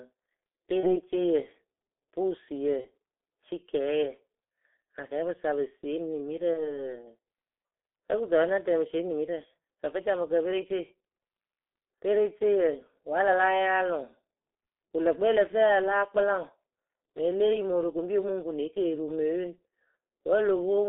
pereceeyǝ, pusuyǝ, cɩkɛɛyǝ. akɛɛpɨsa pɨ sieni nimirǝ. kǝkɨto wǝ natɛŋ pɨ sieni nimirǝ? ǝfɨcamɨkǝ perecee pereceeyǝ wǝ alala yaalɨ ŋwɨ wɨlǝkpɨwe ǝ lǝ fɨ alakpɨla ŋwɨ mɨŋ ele yi morokoŋbi o muŋ kuŋ ne keriwu meyɨwe wǝ olo pwo ŋwɨ